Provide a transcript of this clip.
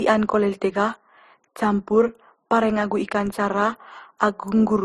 di'an kole lite gah campur pareng agu ikan cara agu nggurus.